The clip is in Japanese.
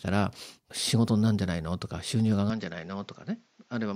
たら仕事になんじゃないのとか収入が上がるんじゃないのとかねあるいは